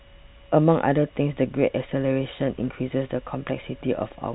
among other things the Great Acceleration increases the complexity of our